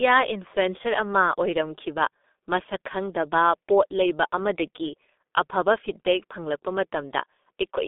influencer ꯑꯃ ꯑꯣꯏꯔꯝꯈꯤꯕ ꯃꯁꯛ ꯈꯪꯗꯕ ꯄꯣꯠꯂꯩꯕ ꯑꯃꯗꯒꯤ ꯑꯐꯕ ꯐꯤꯗꯕꯦꯛ ꯐꯪꯂꯛꯄ ꯃꯇꯝꯗ ꯑꯩꯈꯣꯏ